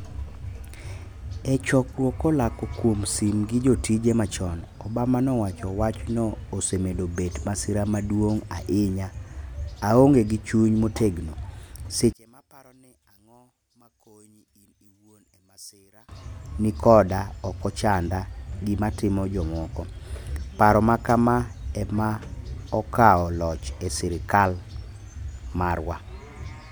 e chokruok kolako kuom sim gi jotije machon, Obama nowacho, wachno osemedo bet masira maduong ahinya aonge gi chung motegno. seche ma paro ni ang'o ma konyi in iwuon e masira ni koda okochanda gima timo jomoko. paro ma kama ema okao loch e sirikal marwa.